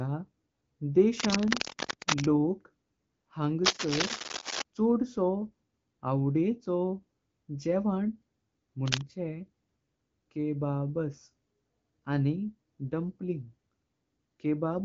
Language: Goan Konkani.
देशाचे लोक हंसर छोडसो आवडचो जेवन म्हूणजे केबाब्स। आणि दपलिंग. केबाबां